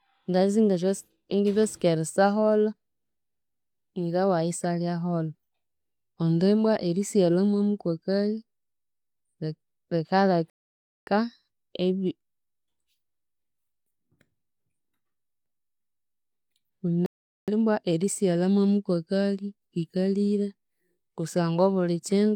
nganza ingatha ingathasyatsuka erisyaholha mwira wayi isyalyaholha, kundi ibbwa erisighalha mwamukwakali li likalheka ebi kundi ibbwa erisighalha mwamukwakali likalire kusangwa obuli kindu